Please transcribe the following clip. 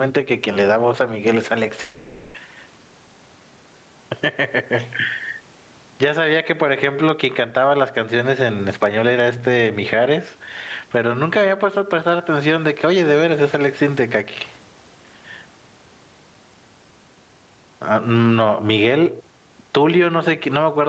que quien le da voz a Miguel es Alex Ya sabía que, por ejemplo, quien cantaba las canciones en español era este Mijares, pero nunca había puesto a prestar atención de que, oye, de veras es Alex Sintek aquí. Ah, no, Miguel, Tulio, no sé, qui- no me acuerdo